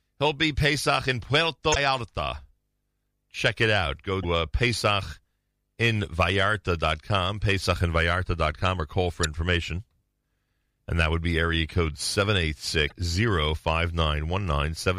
he'll be Pesach in Puerto Vallarta. Check it out. Go uh, Pesach in Vallarta.com, pesachinvallarta.com, or call for information. And that would be area code 786 5919.